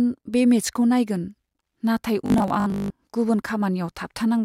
बे मेचखौ नायगोन, नाथाय उनाव आं गुबुन खामानियाव थाबथानांबाय।